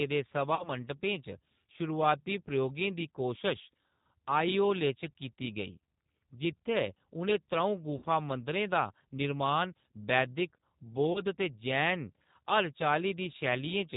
गेदे सभामंडपें च शुरूआती प्रयोगें दी कोशश आईहोले च कीती गेई, जित्थैं उʼनें त्रʼऊं गुफा मंदिरें दा निर्माण वैदिक, बौद्ध ते जैन हर चाल्ली दी शैलियें च